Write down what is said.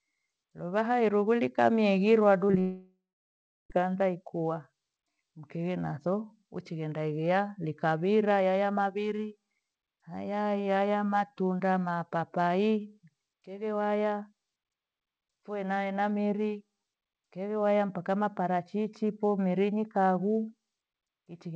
Lorwa hairo ghulika mie ighirwa adu likaadha ikua. Mkeghe nadho uchiria ndaiwia likavira yaya maviri haya- iya ya matunda mapapai, cheghewaya koe nae nameri cheghewaya mpaka maparachichi pho merinyikahu ichi